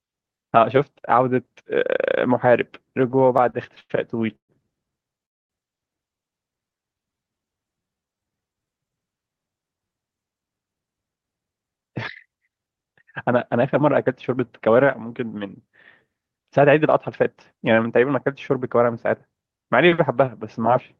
اه شفت عودة آه، محارب رجوع بعد اختفاء طويل انا انا اخر مرة اكلت شوربة كوارع ممكن من ساعة عيد الاضحى اللي فات يعني من تقريبا ما اكلتش شوربة كوارع من ساعتها مع اني بحبها بس ما اعرفش